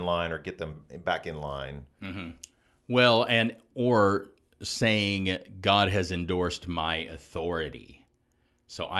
line or get them back in line. Mm-hmm. Well, and or saying God has endorsed my authority so I